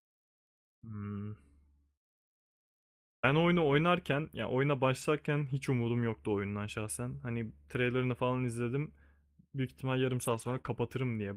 Hmm. Ben oyunu oynarken, ya yani oyuna başlarken hiç umudum yoktu oyundan şahsen. Hani trailerını falan izledim. Büyük ihtimal yarım saat sonra kapatırım diye